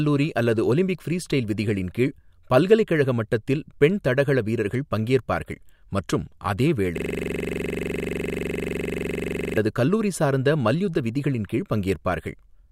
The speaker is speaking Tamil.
கல்லூரி அல்லது ஒலிம்பிக் ஃப்ரீசஸ்டைல் விதிகளின் கீழ் பல்கலைக்கழக மட்டத்தில் பெண் தடகள வீரர்கள் பங்கேற்பார்கள் மற்றும் அதேவேளை அல்லது கல்லூரி சார்ந்த மல்யுத்த விதிகளின் கீழ் பங்கேற்பார்கள்.